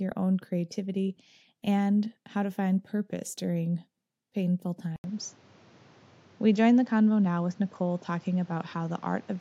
your own creativity, and how to find purpose during painful times. We join the convo now with Nicole talking about how the art of